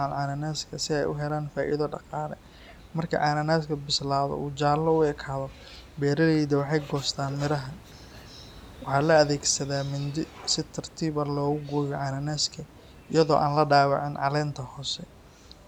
cananaaska si ay u helaan faa’iido dhaqaale. Marka cananaaska bislaado oo uu jaallo u ekaado, beeraleyda waxay goostaan midhaha. Waxaa la adeegsadaa mindi si tartiib ah loogu gooyo cananaaska iyada oo aan la dhaawacin caleenta hoose.